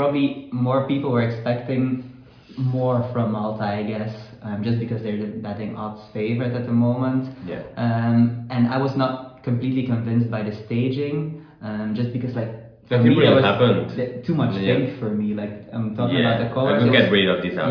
probably more people were expecting more from Malta, I guess, um, just because they're the betting odds favorite at the moment. Yeah. Um, and I was not completely convinced by the staging, um, just because like for me, it was happened. Th- too much yeah. for me. Like I'm talking yeah. about the colors. I could get rid of these outfits.